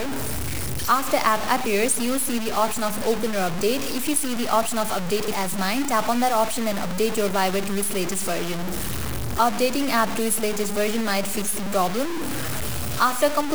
After app appears, you'll see the option of open or update. If you see the option of update as mine, tap on that option and update your Viber to its latest version. Updating app to its latest version might fix the problem. After